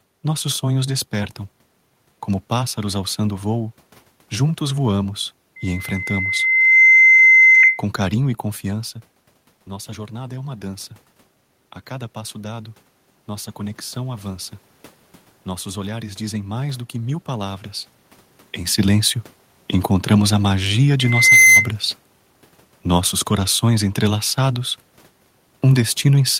nossos sonhos despertam. Como pássaros alçando voo, juntos voamos e enfrentamos. Com carinho e confiança, nossa jornada é uma dança. A cada passo dado, nossa conexão avança. Nossos olhares dizem mais do que mil palavras. Em silêncio, encontramos a magia de nossas obras. Nossos corações entrelaçados, um destino